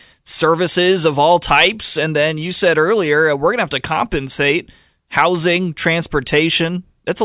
services of all types, and then you said earlier uh, we're going to have to compensate housing, transportation. That's a